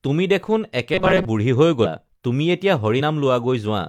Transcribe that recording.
তুমি দেখুন একেবাৰে বুঢ়ী হৈ তুমি এতিয়া হৰি নাম লোৱাগৈ যোৱা